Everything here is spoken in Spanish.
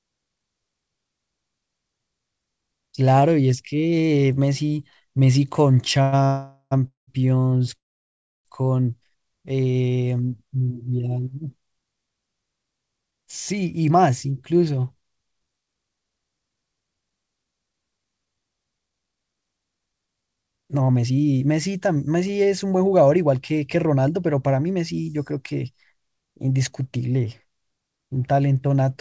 Claro, y es que Messi, Messi con Champions, con... eh, Mundial, sí, y más incluso. No, Messi, Messi, tam- Messi es un buen jugador, igual que, que Ronaldo, pero para mí Messi yo creo que indiscutible, un talento nato.